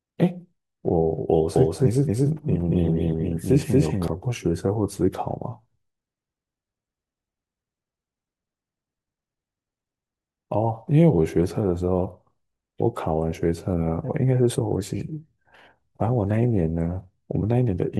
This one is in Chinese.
哎，我我是你是你你你之前有考过学测或自考吗？哦，因为我学测的时候，我考完学测呢，我应该是说我是，反正我那一年呢，我们那一年的